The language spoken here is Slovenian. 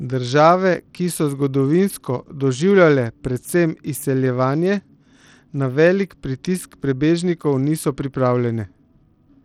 Države, ki so zgodovinsko doživljale predvsem izseljevanje, na velik pritisk prebežnikov niso pripravljene.